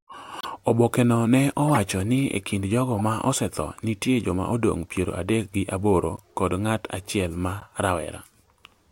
Oboke no ne owacho ni e kind jogo ma osetho nitie jomadongo piero adek gi aboro kod ng’at achiel ma rawera.